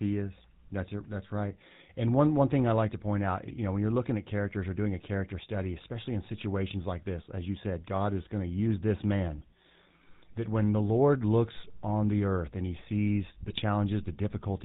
he is. That's it, that's right. And one one thing I like to point out, you know, when you're looking at characters or doing a character study, especially in situations like this, as you said, God is going to use this man. That when the Lord looks on the earth and he sees the challenges, the difficulties